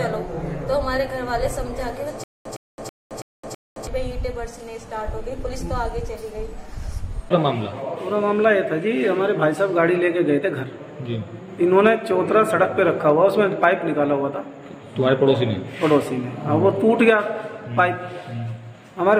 चलो तो हमारे घर वाले समझा के तो पे ईटे बरसने स्टार्ट हो गई पुलिस तो आगे चली गई पूरा मामला पूरा मामला ये था जी हमारे भाई साहब गाड़ी लेके गए थे घर जी इन्होंने चौथरा सड़क पे रखा हुआ उसमें पाइप निकाला हुआ था तुम्हारे पड़ोसी ने पड़ोसी ने अब हाँ, वो टूट गया पाइप हम्म। हमारे